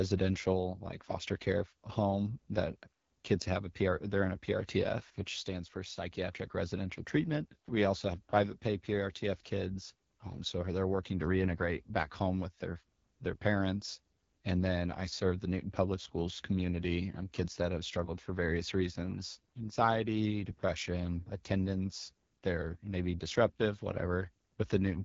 residential like foster care home that kids have a PR, they're in a PRTF, which stands for psychiatric residential treatment. We also have private pay PRTF kids. Um, so they're working to reintegrate back home with their, their parents. And then I serve the Newton Public Schools community, and um, kids that have struggled for various reasons anxiety, depression, attendance. They're maybe disruptive, whatever, with the Newton